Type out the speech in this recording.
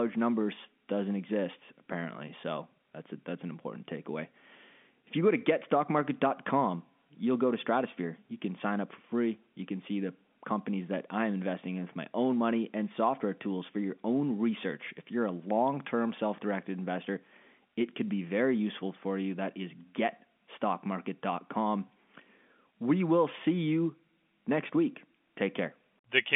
large numbers doesn't exist, apparently. So that's, a, that's an important takeaway. If you go to getstockmarket.com, you'll go to Stratosphere. You can sign up for free. You can see the companies that I'm investing in with my own money and software tools for your own research. If you're a long term self directed investor, it could be very useful for you. That is getstockmarket.com. We will see you next week. Take care. The